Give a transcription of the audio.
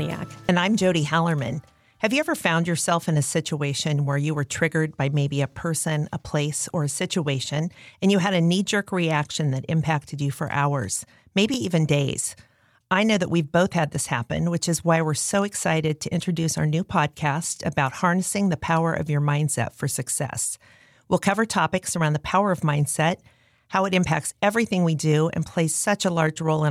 And I'm Jodi Hallerman. Have you ever found yourself in a situation where you were triggered by maybe a person, a place, or a situation, and you had a knee jerk reaction that impacted you for hours, maybe even days? I know that we've both had this happen, which is why we're so excited to introduce our new podcast about harnessing the power of your mindset for success. We'll cover topics around the power of mindset, how it impacts everything we do and plays such a large role in